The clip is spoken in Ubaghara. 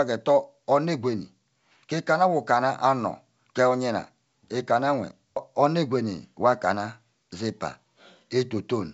ke etto oneh goni, ke ikan wor ikanna anor ke oyinna, ikanna wor anor goni wor akanna se igpa etoton